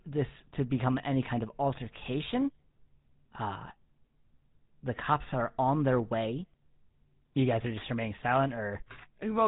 this to become any kind of altercation. Uh, the cops are on their way. You guys are just remaining silent, or well,